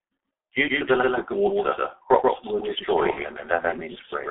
Due to the lack of water, crops were destroyed and famine spread.